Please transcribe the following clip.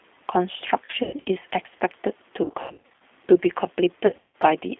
construction is expected to come to be completed by the